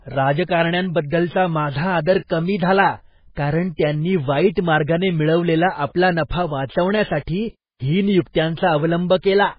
राजकारण्यांबद्दलचा माझा आदर कमी झाला, कारण त्यांनी वाईट मार्गाने मिळवलेला आपला नफा वाचवण्यासाठी हीन युक्त्यांचा अवलंब केला.